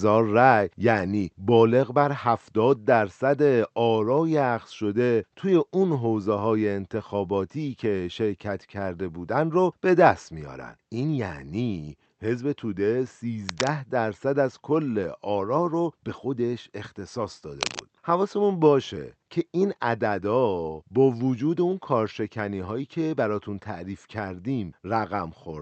هزار رأی یعنی بالغ بر 70 درصد آرای اخذ شده توی اون حوزه های انتخاباتی که شرکت کرده بودن رو به دست میارن این یعنی حزب توده 13 درصد از کل آرا رو به خودش اختصاص داده بود حواسمون باشه که این عددا با وجود اون کارشکنی هایی که براتون تعریف کردیم رقم